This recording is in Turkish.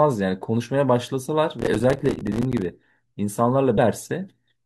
yani. Konuşmaya başlasalar ve özellikle dediğim gibi insanlarla bilinçlenirlerse